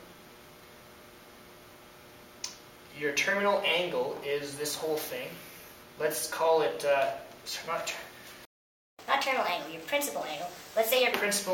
your terminal angle is this whole thing. Let's call it, uh, not, not terminal angle, your principal angle. Let's say your principal